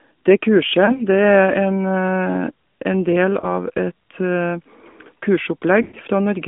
Det kurset, det er en en del av et kursopplegg fra Norges